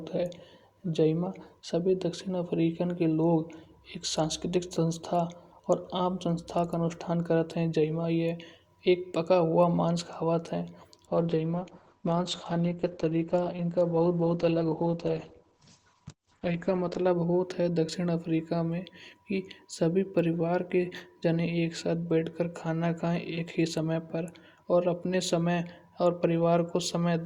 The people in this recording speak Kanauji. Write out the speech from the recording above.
है। जय मा सभे दक्षिण अफ्रीका के लोग एक सांस्कृतिक संस्था और आप संस्था का अनुष्ठान करत हैं। जयमा यह एक पका हुआ मांस खावत है। और जय मा मांस खाने का तरीका इनका बहुत-बहुत अलग होत है। एहका मतलब होत है, दक्षिण अफ्रीका में सभी परिवार के जाने एक साथ बैठकर खाना खाएं। एक ही समय पर अपने समय और परिवार को समय